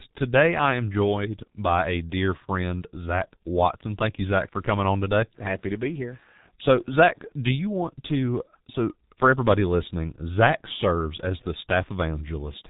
Today I am joined by a dear friend, Zach Watson. Thank you, Zach, for coming on today. Happy to be here. So, Zach, do you want to? So, for everybody listening, Zach serves as the staff evangelist